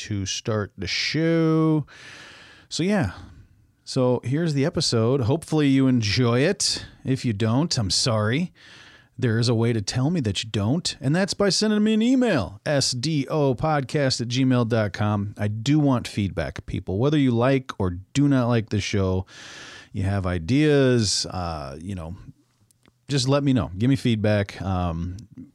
to start the show. So, yeah. So, here's the episode. Hopefully, you enjoy it. If you don't, I'm sorry. There is a way to tell me that you don't, and that's by sending me an email, sdopodcast at gmail.com. I do want feedback, people. Whether you like or do not like the show, you have ideas, uh, you know, just let me know. Give me feedback. Um,